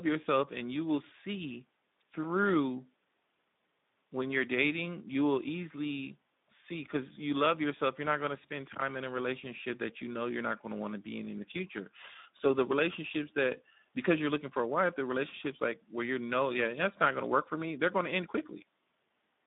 yourself and you will see through when you're dating, you will easily see because you love yourself. You're not going to spend time in a relationship that you know you're not going to want to be in in the future. So the relationships that because you're looking for a wife, the relationships like where you know, yeah, that's not going to work for me. They're going to end quickly.